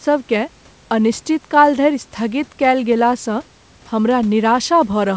उत्सवकेँ अनिश्चितकाल धरि स्थगित कयल गेलासँ हमरा निराशा भऽ